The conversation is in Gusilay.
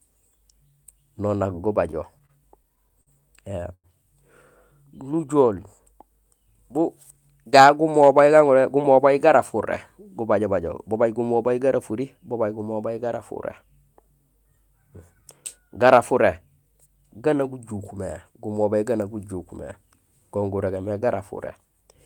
no nak gubajo éém, nujool bu ga gumobay ga gurémé gumobay gara furé gubajo bajo; babaaj gumobay gara furi; babaaj gumobay gara furé. Gara furé, gaan na gujuuk mé, gumobay ga nak gujuuk mé go gurégémé gumobay gara furé